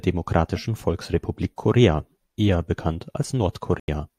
Demokratischen Volksrepublik Korea, eher bekannt als Nordkorea.